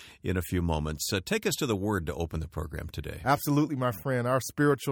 in a few moments. Uh, take us to the Word to open the program today. Absolutely, my friend. Our spiritual